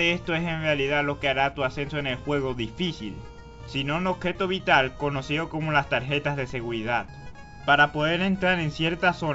de esto es en realidad lo que hará tu ascenso en el juego difícil, sino un objeto vital conocido como las tarjetas de seguridad. Para poder entrar en ciertas zonas